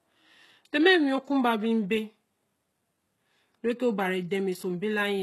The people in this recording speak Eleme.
ti ma owi kumba bi be re ke obari chan me oso bela